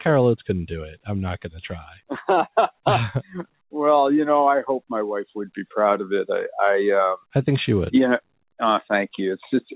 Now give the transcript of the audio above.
Carol Oates couldn't do it, I'm not going to try. well, you know, I hope my wife would be proud of it. I, I, um, I think she would. Yeah. You know, Oh, thank you. It's it's